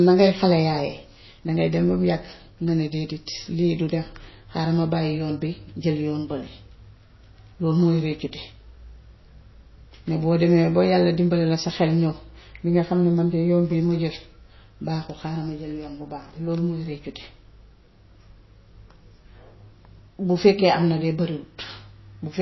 na ngay xaleyaaye. dangay dem bam yàgg nga déedéet lii du dem haara ba bàyyi yoon bii jël bële. Loolu mooy réccute. Ne boo demee ba yàlla dimabele sa xel ñów dinga xam ne man de yoon bee ma jël baaxul xaaral ma jël yoon bu baax bi. Loolu mooy réccute. Bu fekkee am na de bariwut bu